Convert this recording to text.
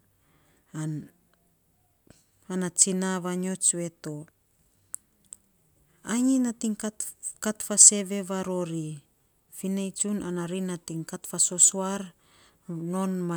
an ana tsina vanyo tsue to, ainyi natiny kat kat fa sevee varori, finei tsun, ana ri natiny kat fa sosuar non ma